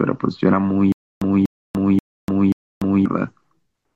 pero pues yo era muy verdad.